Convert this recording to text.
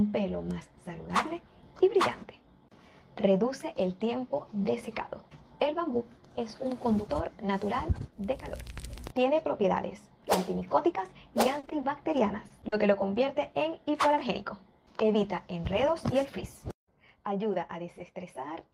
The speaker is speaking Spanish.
un pelo más saludable y brillante. Reduce el tiempo de secado. El bambú es un conductor natural de calor. Tiene propiedades antimicóticas y antibacterianas, lo que lo convierte en hipoalergénico. Evita enredos y el frizz ayuda a desestresar